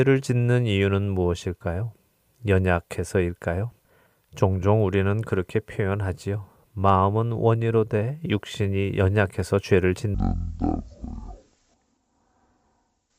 짓는 이유는 무엇일까요? 연약해서일까요? 종종 우리는 그렇게 표현하지요. 마음은 원의로 돼 육신이 연약해서 죄를 짓는다고요.